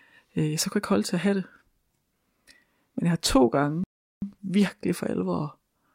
øh, så kunne jeg ikke holde til at have det. Men jeg har to gange virkelig for alvor